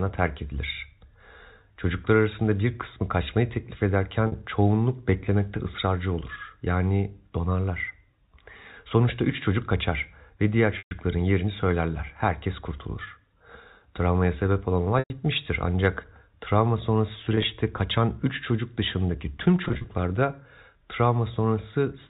terk edilir. Çocuklar arasında bir kısmı kaçmayı teklif ederken çoğunluk beklemekte ısrarcı olur. Yani donarlar. Sonuçta üç çocuk kaçar ve diğer çocukların yerini söylerler. Herkes kurtulur. Travmaya sebep olan olay bitmiştir ancak travma sonrası süreçte kaçan üç çocuk dışındaki tüm çocuklarda travma sonrası